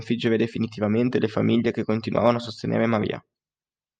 sconfiggere definitivamente le famiglie che continuavano a sostenere Maria.